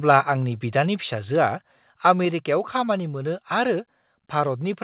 जेब्ला आंनि बिदानि फिसाजोआ आमेरिकायाव खामानि मोनो आरो भारतनिफ्राय